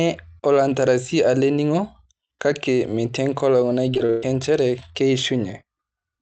oloontarasi ele ning'o, kake meeti enkolong' naigeroki nchere keishunye.